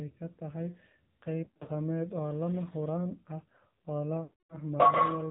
ka tahay qayb dhaqameed oo lama huraan ah oo la maalin